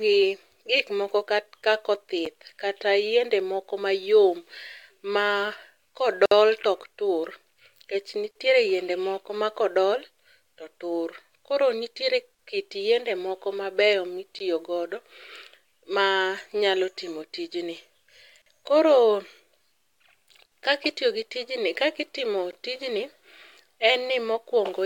gi gik moko ka kako othith kata yiende moko mayom ma kodol tok tur nikech ntiere yiende moko ma kodol to tur. Koro nitiere kit yiende moko mabeyo mitiyo godo manyalo timo tijni. Koro kakitiyo gi tijni kakitimo tijni en ni mokwongo